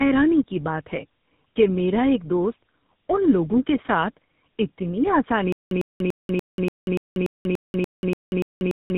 حیرانی کی بات ہے کہ میرا ایک دوست ان لوگوں کے ساتھ اتنی آسانی